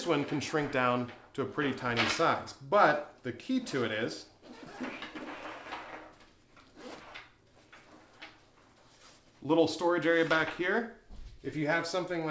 one can shrink down to a pretty tiny size. But the key to it is little storage area back here. If you have something